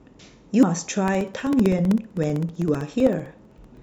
YOU must Try Tang Yuen when YOU Are here